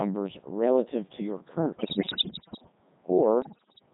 numbers relative to your current position, or